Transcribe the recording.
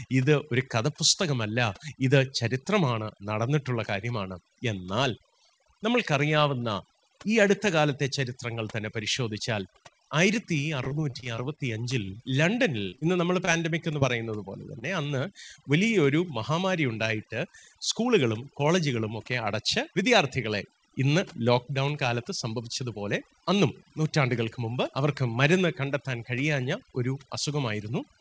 ഇത് ഒരു കഥപുസ്തകമല്ല ഇത് ചരിത്രമാണ് നടന്നിട്ടുള്ള കാര്യമാണ് എന്നാൽ നമ്മൾക്കറിയാവുന്ന ഈ അടുത്ത കാലത്തെ ചരിത്രങ്ങൾ തന്നെ പരിശോധിച്ചാൽ ആയിരത്തി അറുന്നൂറ്റി അറുപത്തി അഞ്ചിൽ ലണ്ടനിൽ ഇന്ന് നമ്മൾ പാൻഡമിക് എന്ന് പറയുന്നത് പോലെ തന്നെ അന്ന് വലിയൊരു മഹാമാരി ഉണ്ടായിട്ട് സ്കൂളുകളും കോളേജുകളും ഒക്കെ അടച്ച് വിദ്യാർത്ഥികളെ ഇന്ന് ലോക്ക്ഡൗൺ കാലത്ത് സംഭവിച്ചതുപോലെ അന്നും നൂറ്റാണ്ടുകൾക്ക് മുമ്പ് അവർക്ക് മരുന്ന് കണ്ടെത്താൻ കഴിയാഞ്ഞ ഒരു അസുഖമായിരുന്നു